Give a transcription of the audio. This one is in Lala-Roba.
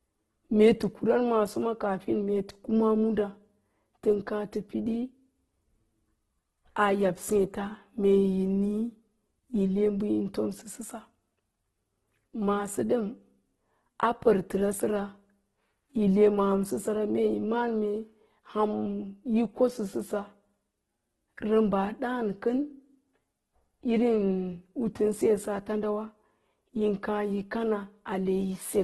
Mee tə kuran maso ma kaafin mee tə kuma muɗáá tən káá tə piɗi, aa yab séita me yi nii yi le bə yin tomsəsa maaso ɗəm a pərtərasəra yi le ma hamsəra mee yi ma'án mee ham yi kosəsəsə mee rəmbaa ɗáán kən irin u tən seesə a tandawa yin káá yi kawa aleyi se